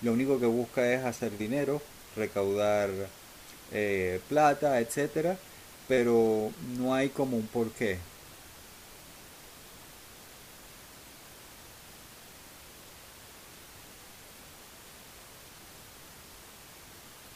lo único que busca es hacer dinero, recaudar eh, plata, etcétera, pero no hay como un porqué.